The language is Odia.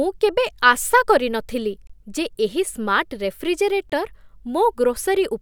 କେବେ ଆଶା କରିନଥିଲି ଯେ ଏହି ସ୍ମାର୍ଟ ରେଫ୍ରିଜେରେଟର୍ ମୋ ଗ୍ରୋସରୀ